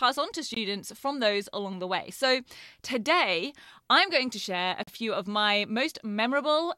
pass on to students from those along the way. So today, I'm going to share a few of my most memorable